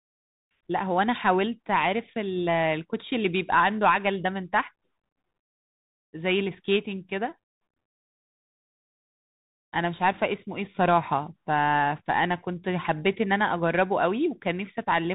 لا هو انا حاولت عارف ال- الكوتشي اللي بيبقى عنده عجل ده من تحت زي السكيتنج كده انا مش عارفة اسمه ايه الصراحة ف... فانا كنت حبيت ان انا اجربه قوي وكان نفسي اتعلمه